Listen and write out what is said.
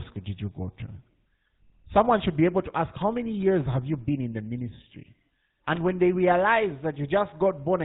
school did you go to? Someone should be able to ask, How many years have you been in the ministry? And when they realize that you just got born